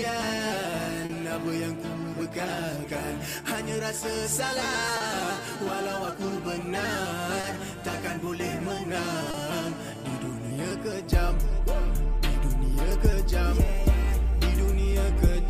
titian Apa yang ku bekalkan Hanya rasa salah kejam Di dunia kejam yeah.